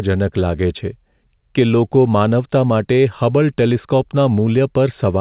લાગે છે કે લોકો માનવતા માટે હબલ ટેલિસ્કોપના મૂલ્ય પર સવાલ